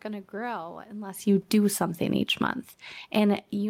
going to grow unless you do something each month. And you